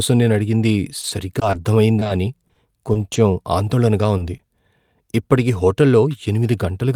కోసం నేను అడిగింది సరిగ్గా అర్ధమయ్యిందా అని కొంచెం ఆందోళనగా ఉంది. ఇప్పటికి హోటల్లో ఎనిమిది గంటలుగా